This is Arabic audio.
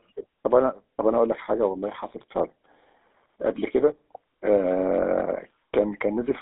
طب أنا طب أنا أقول لك حاجة والله حصلت فعلا قبل كده آه كان كان نزل في